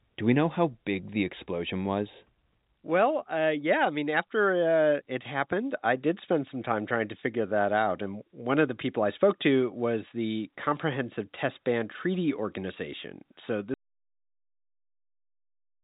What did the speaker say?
Do we know how big the explosion was? Well, uh, yeah. I mean, after uh, it happened, I did spend some time trying to figure that out. And one of the people I spoke to was the Comprehensive Test Ban Treaty Organization. So, this